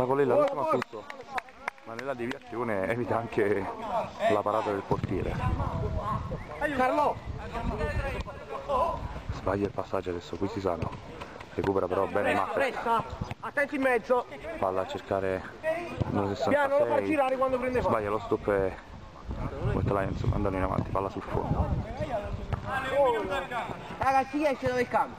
Colella l'ultimo accuso ma nella deviazione evita anche la parata del portiere Carlo sbaglia il passaggio adesso qui si sanno recupera però bene Maffia attenti in mezzo palla a cercare 1,66 sbaglia lo stop ce insomma andando in avanti palla sul fondo raga chi esce dove campo